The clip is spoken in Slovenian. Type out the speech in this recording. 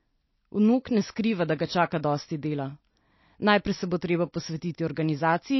Vnuk ne skriva, da ga čaka dosti dela: "Najprej se bo treba posvetiti organizaciji